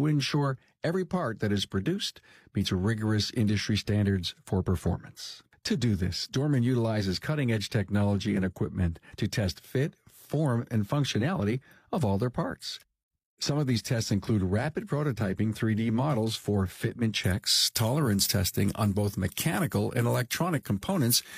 ensure every part that is produced meets rigorous industry standards for performance. To do this, Dorman utilizes cutting edge technology and equipment to test fit, form, and functionality of all their parts. Some of these tests include rapid prototyping 3D models for fitment checks, tolerance testing on both mechanical and electronic components